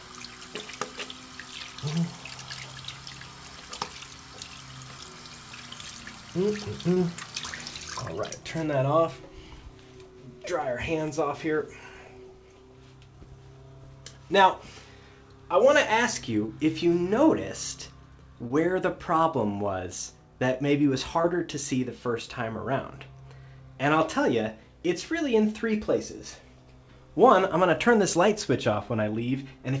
Mm -mm -mm. All right, turn that off dry our hands off here. Now, I want to ask you if you noticed where the problem was that maybe was harder to see the first time around. And I'll tell you, it's really in three places. One, I'm going to turn this light switch off when I leave, and if